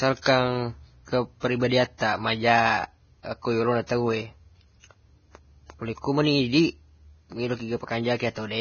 misalkang kepribadiattaq maja akko yolona tawwe pole ko meni idiq melo kiq ga pakanja ki ato